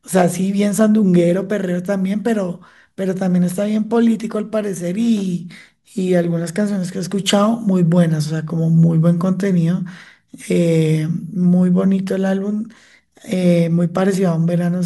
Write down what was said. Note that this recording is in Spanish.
o sea, sí bien sandunguero, perreo también, pero, pero también está bien político al parecer y, y algunas canciones que he escuchado muy buenas, o sea, como muy buen contenido, eh, muy bonito el álbum. eh, muy parecido a Un Verano